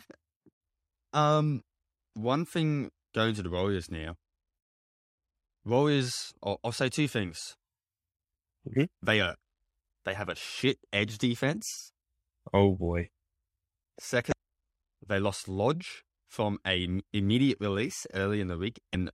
um, one thing going to the Warriors now. Warriors, I'll, I'll say two things. Mm-hmm. They are uh, they have a shit edge defense. Oh boy. Secondly, they lost Lodge from a immediate release early in the week, then